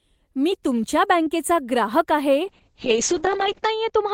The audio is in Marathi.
मी तुमच्या बँकेचा ग्राहक आहे, हेसुद्धा माहीत नाहीये तुम्हाला?